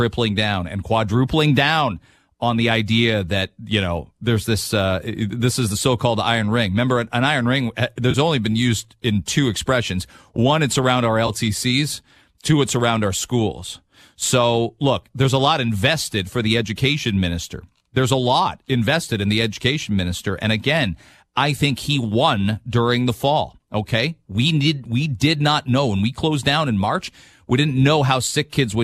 tripling down and quadrupling down on the idea that you know there's this uh, this is the so-called iron ring. Remember, an, an iron ring eh, there's only been used in two expressions. One, it's around our LTCs. Two, it's around our schools. So look, there's a lot invested for the education minister there's a lot invested in the education minister. And again, I think he won during the fall. Okay. We need, we did not know when we closed down in March, we didn't know how sick kids would